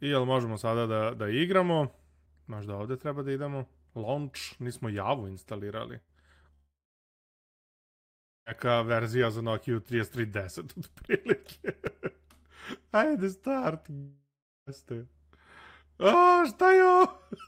I jel možemo sada da, da igramo? Možda ovde treba da idemo? Launch, nismo javu instalirali. neka verzija za Nokia 3310 od prilike. Ajde, start jeste. A, šta je ovo?